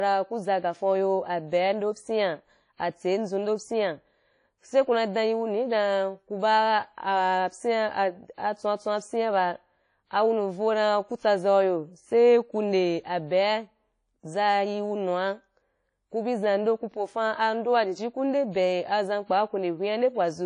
dam ra ku za ga fan’u yo abea ando a bsyian a tsai dzun ando a byian sai ku na dam yi wunui dan ku ba baa ah bsyiam, ahah tswan tswan a byúm ba a wunu vou dam ku tsaza u yo sai ndo abea za yi a wunua ku bi zan do ku po fan a ndua i ji ku nde abe a zankpa ku nde hwen nde pwadzu.